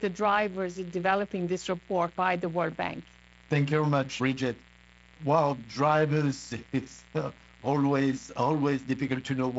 the drivers in developing this report by the World Bank. Thank you very much, Bridget. Well, drivers is uh, always always difficult to know